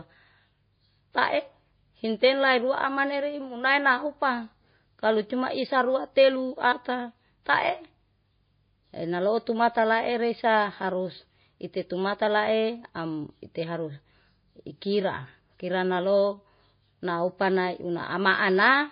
tae, hinte larua amanere munana upa. Kalu cuma isa rua telu ata, tae enalotu mata lae resa harus itetumata lae am ite harus ikira. Ikira nalo naupa nai unama ana